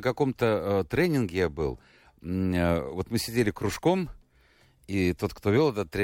каком-то э, тренинге я был. Э, вот мы сидели кружком, и тот, кто вел этот